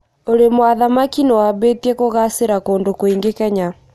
ũrĩmwa thamaki nĩwambĩtie kugacĩra kũndũ kũingì Kenya